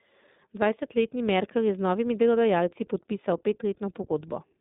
Dvajsetletni Merkel je z novimi delodajalci podpisal petletno pogodbo.